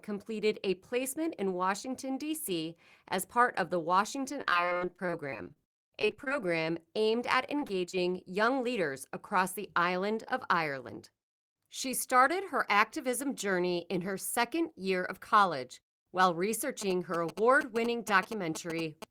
completed a placement in Washington, D.C. as part of the Washington Ireland Program, a program aimed at engaging young leaders across the island of Ireland. She started her activism journey in her second year of college while researching her award winning documentary,